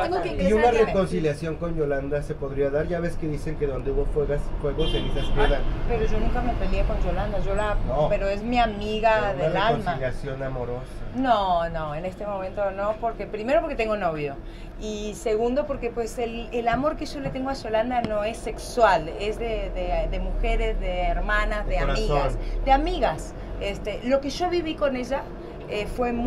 y una reconciliación con Yolanda se podría dar. Ya ves que dicen que donde hubo fuego fuegos cenizas ah, quedan. Pero yo nunca me peleé con Yolanda. Yo la, pero es mi amiga del alma. No, no, en este momento no, porque primero porque tengo novio y segundo porque pues el, amor que yo le tengo a Yolanda no es sexual, es de, mujeres, de hermanas, de, amigas, de amigas. Este, lo que yo viví con ella eh, fue